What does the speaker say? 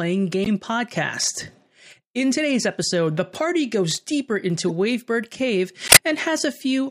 playing game podcast. In today's episode, the party goes deeper into Wavebird Cave and has a few